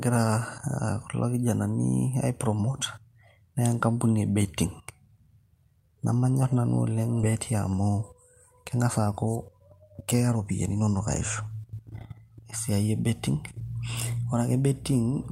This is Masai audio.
nagira kulo kijanani ai CS[promote]CS naa enkambuni e CS[betting]CS namanyor nanu oleng' CS[bet]CS amuu keng'asa aaku keya iropiyiani inonok aishu esiai e CS[betting]CS, ore ena siai